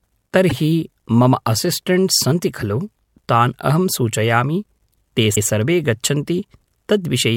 तर्हि मम असिस्टे्ण्ट्स् सन्ति खलु तान् अहं सूचयामि ते सर्वे गच्छन्ति तद्विषये